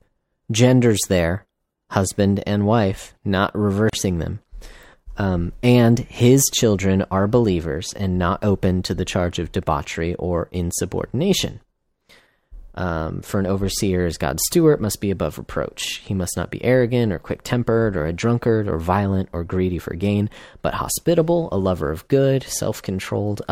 genders there, husband and wife, not reversing them. Um, and his children are believers and not open to the charge of debauchery or insubordination. Um, for an overseer as God's steward must be above reproach. He must not be arrogant or quick tempered or a drunkard or violent or greedy for gain, but hospitable, a lover of good, self controlled,